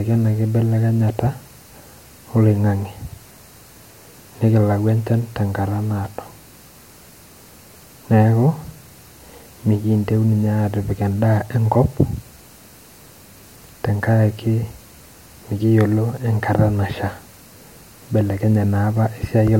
ena kibelenyata oloingange .nikilau endaa tenkata naado ,neeku mikiintieu ninye atipik endaa enkop tenkaraki mikiyiolo enkata nasha .amu eibelekenya naa esiai